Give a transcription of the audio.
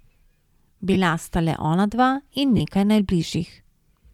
Bila sta le ona dva in nekaj najbližjih.